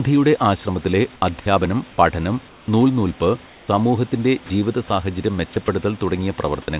ഗാന്ധിയുടെ ആശ്രമത്തിലെ അദ്ധ്യാപനം, പഠനം, നൂൽനൂൽപ്പ്, സമൂഹത്തിന്റെ ജീവിതസാഹചര്യം മെച്ചപ്പെടുത്തൽ തുടങ്ങിയ പ്രവർത്തനങ്ങളിൽ